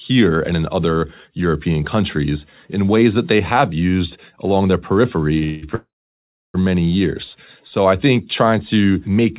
here and in other European countries in ways that they have used along their periphery for many years. So I think trying to make